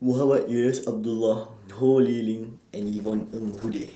Mohamed Eunos Abdullah Ho Lee Ling and Yvonne Ng Uhde